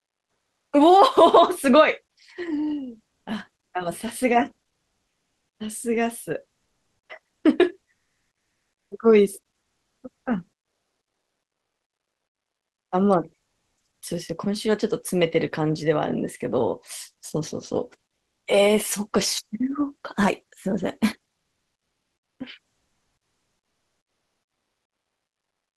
おお、すごい。あ、あの、さすが、さすがっす。すごいっす。あ、あ、まあ、そうですね。今週はちょっと詰めてる感じではあるんですけど、そうそうそう。えー、そっか、週ごか。はい、すいません。